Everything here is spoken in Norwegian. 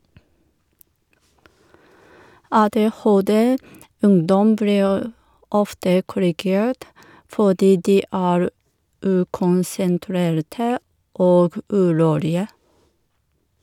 - ADHD- ungdom blir ofte korrigert fordi de er ukonsentrerte og urolige.